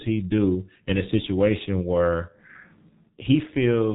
he do in a situation where he feels